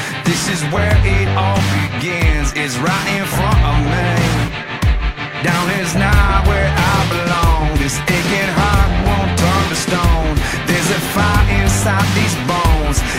This is where it all begins, it's right in front of me. Down is not where I belong, this aching heart won't turn to stone. There's a fire inside these bones,